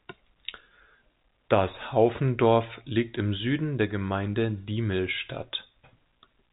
Das Haufendorf liegt im Süden der Gemeinde Diemelstadt.